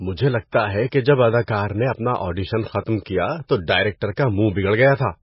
مجھے لگتا ہے کہ جب اداکار نے اپنا آڈیشن ختم کیا تو ڈائریکٹر کا منہ بگڑ گیا تھا۔